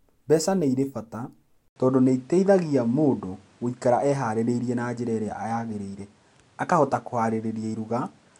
mbeca nĩirĩ bata tondũ nĩiteithagia mũndũ gũikara eharĩirie na njĩra ĩrĩa yagĩrĩire, akahota kũharĩrĩria iruga,